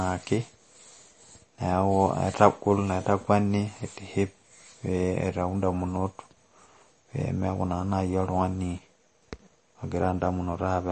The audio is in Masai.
enake, niaku aitagol, naitakwenie, naitiship pee eitayu indamunot ,pemiaku taa naji oltungani ongira inadmunot